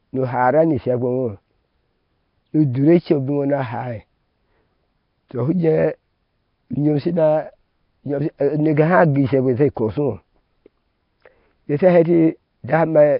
ŋo uder ce o biŋe ŋo shunu hái tɔ shu jee nyom shina nyom neke shi há gɔi ishekpe she kori ŋo sha hɛ ɛti dama ɛ